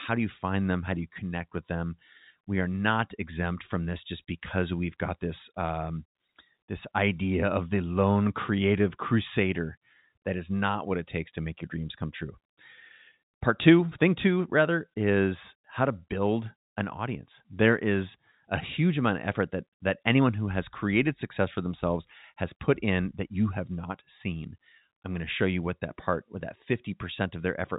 How do you find them? How do you connect with them? We are not exempt from this just because we've got this um, this idea of the lone creative crusader. That is not what it takes to make your dreams come true. Part two, thing two, rather, is how to build an audience. There is a huge amount of effort that that anyone who has created success for themselves has put in that you have not seen. I'm going to show you what that part, what that 50% of their effort